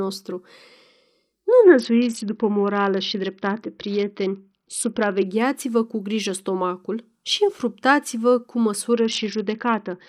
nostru. Nu năzuiți după morală și dreptate, prieteni, Supravegheați-vă cu grijă stomacul și înfruptați-vă cu măsură și judecată.